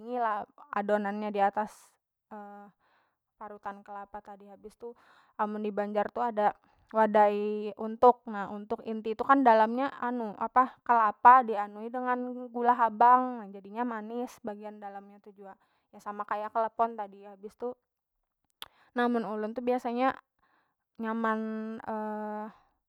lah adonan nya diatas parutan kelapa tadi habis tu amun dibanjar tu ada wadai untuk na untuk inti tu kan dalam nya anu apah kelapa dianui dengan gula habang na jadinya manis bagian dalam nya tu jua ya sama kaya kelepon tadi habis tu, na mun ulun tu biasanya nyaman